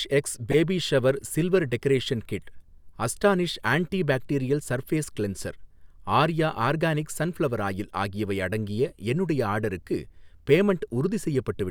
செரிஷ்எக்ஸ் baby shower silver decoration kit, Astonish antibacterial surface cleanser, Arya organic sunflower oil ஆகியவை அடங்கிய என்னுடைய ஆர்டர்க்கு payment உறுதிசெய்யப்பட்டு